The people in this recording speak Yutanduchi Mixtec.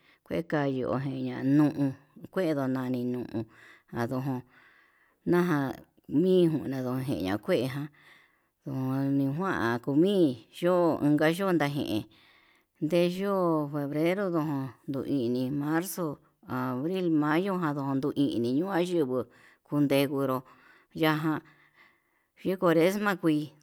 kue kayo njiña nuu uun kue ndonani nuu andojón naján mijun nadojeña kuejan nuniva komi cho'o chonda jin ndeyo'o febrero ndon ini marzo, abril, mayo ján ndondo ini ñoi yunguu kondenguoro yajan ndi cuaresma kuii